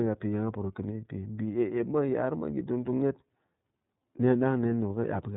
ghan pi ghan po rot nyi mpi mbi epep mwa yit'ar mwa gyi dungdung nyet nen ɗang nen ɗo kɨ ɗap